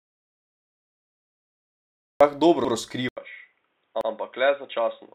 strah dobro skrivaš, ampak le začasno.